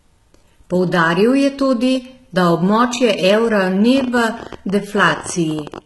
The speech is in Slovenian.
Poudaril je tudi, da območje evra ni v deflaciji.